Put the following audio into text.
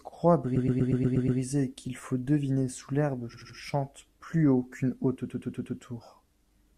croix brisée qu'il faut deviner sous l'herbe chante plus haut qu'une haute tour.